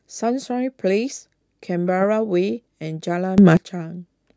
Sunshine Place Canberra Way and Jalan Machang